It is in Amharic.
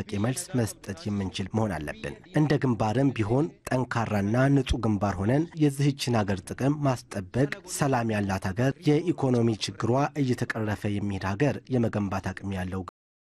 መልስ መስጠት የምንችል መሆን አለብን። እንደ ግንባርም ቢሆን ጠንካራና ንጹህ ግንባር ሆነን የዚህችን ሀገር ጥቅም ማስጠበቅ፣ ሰላም ያላት ሀገር፣ የኢኮኖሚ ችግሯ እየተቀረፈ የሚሄድ ሀገር የመገንባት አቅም ያለው